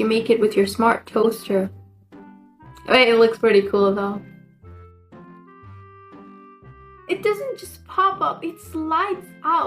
you make it with your smart toaster. It looks pretty cool though. It doesn't just pop up, it slides out,